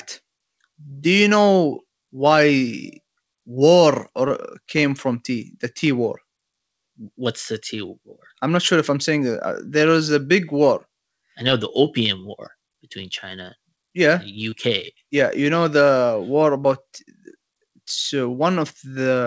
Mm. Do you know why war or uh, came from tea? The tea war. What's the tea war? I'm not sure if I'm saying that. Uh, there was a big war. I know the opium war between China. Yeah. UK. Yeah, you know the war about it's uh, one of the